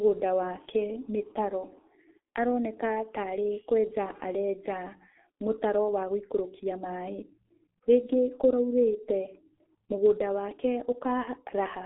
mũgũnda wake mĩtaro. Aroneka tarĩ kwenja arenja mũtaro wa gũikũrũkia maĩ. Rĩngĩ kũraurĩte, mũgũnda wake ũkaraha